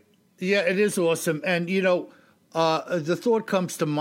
yeah, it is awesome. And, you know, uh, the thought comes to